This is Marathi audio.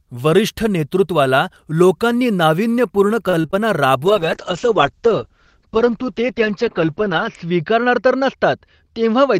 वरिष्ठ नेतृत्वाला लोकांनी नाविन्यपूर्ण कल्पना राबवाव्यात असं वाटतं परंतु ते त्यांच्या कल्पना स्वीकारणार तर नसतात तेव्हा